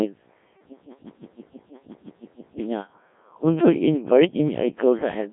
ᱛᱤᱧᱟᱹ ᱩᱱ ᱫᱚ ᱤᱧ ᱵᱟᱹᱲᱤᱡ ᱤᱧ ᱟᱹᱭᱠᱟᱹᱣ ᱛᱟᱦᱮᱫ ᱾